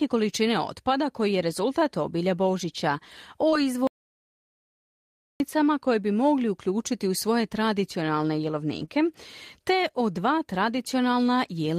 količine otpada koji je rezultat obilja Božića, o izvornim namirnicama koje bi mogli uključiti u svoje tradicionalne jelovnike, te o dva tradicionalna jela